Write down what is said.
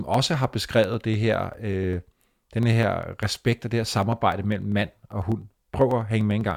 også har beskrevet det her øh, den her respekt og det her samarbejde mellem mand og hund. Prøv at hænge med en gang.